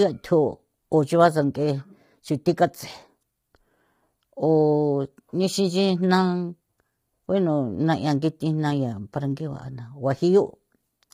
gathjo o chuba sank'e xuthi katsje o nixi nchi jna bueno na'ia nge thi na'ia para ngigua'a na guajillo